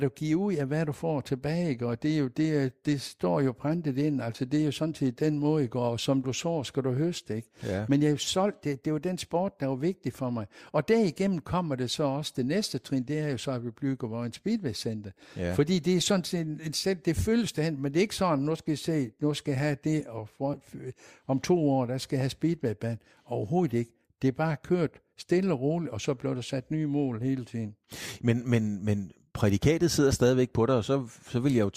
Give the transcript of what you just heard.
du giver ud af, hvad du får tilbage, ikke Og det, er jo, det, er, det står jo printet ind, altså det er jo sådan set den måde, ikke Og som du sår, skal du høste, ikke? Ja. Men jeg er jo solgt, det, det er jo den sport, der er vigtig for mig. Og derigennem kommer det så også, det næste trin, det er jo så, at vi bygger en Speedway Center. Ja. Fordi det er sådan set, en, selv, det føles hen, men det er ikke sådan, nu skal jeg se, nu skal jeg have det, og for, om to år, der skal jeg have Speedway-band. Overhovedet ikke. Det er bare kørt stille og roligt, og så blev der sat nye mål hele tiden. Men, men, men prædikatet sidder stadigvæk på dig, og så, så vil jeg jo